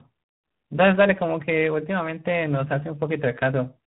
Entonces, dale, como que últimamente nos hace un poquito de caso.